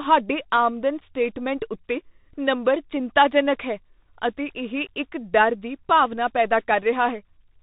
ਤੁਹਾਡੇ ਆਮਦਨ ਸਟੇਟਮੈਂਟ ਉੱਤੇ ਨੰਬਰ ਚਿੰਤਾਜਨਕ ਹੈ, ਅਤੇ ਇਹ ਇੱਕ ਡਰ ਦੀ ਭਾਵਨਾ ਪੈਦਾ ਕਰ ਰਿਹਾ ਹੈ।